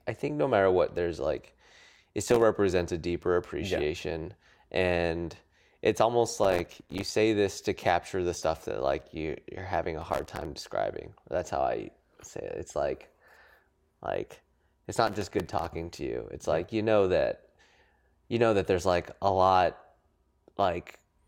I think no matter what, there's like it still represents a deeper appreciation yeah. and it's almost like you say this to capture the stuff that like you you're having a hard time describing that's how i say it it's like like it's not just good talking to you it's like you know that you know that there's like a lot like